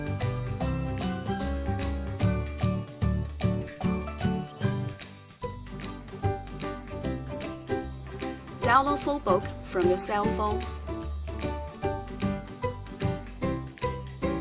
Download full book from your cell phone.